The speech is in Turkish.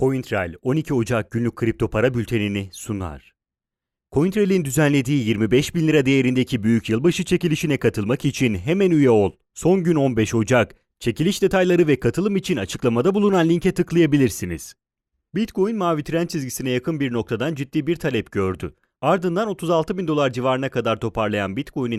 CoinTrail 12 Ocak günlük kripto para bültenini sunar. CoinTrail'in düzenlediği 25 bin lira değerindeki büyük yılbaşı çekilişine katılmak için hemen üye ol. Son gün 15 Ocak. Çekiliş detayları ve katılım için açıklamada bulunan linke tıklayabilirsiniz. Bitcoin mavi tren çizgisine yakın bir noktadan ciddi bir talep gördü. Ardından 36 bin dolar civarına kadar toparlayan Bitcoin'in